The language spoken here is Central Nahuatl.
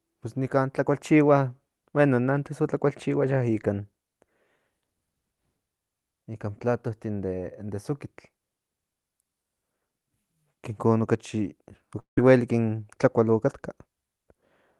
Pues in nikan tlakulchihua bueno in antes o tlakulchihua ika in platotin de zokitl ikon okachi huelik in tlakual okatka